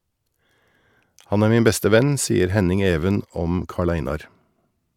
- Han er min beste venn, sier Henning-Even om Karl-Einar.